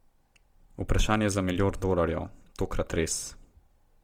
Vprašanje za milijon dolarjev, tokrat res ...